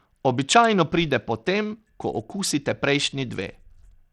Običajno pride potem, ko okusite prejšnji dve.